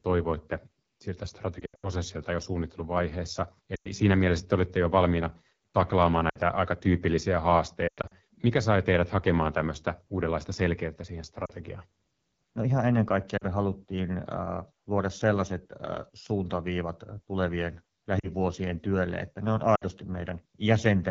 toivoitte siltä strategiaprosessilta jo suunnitteluvaiheessa. Eli siinä mielessä te olitte jo valmiina taklaamaan näitä aika tyypillisiä haasteita. Mikä sai teidät hakemaan tämmöistä uudenlaista selkeyttä siihen strategiaan? No ihan ennen kaikkea me haluttiin äh, luoda sellaiset äh, suuntaviivat äh, tulevien lähivuosien työlle, että ne on aidosti meidän jäsentemme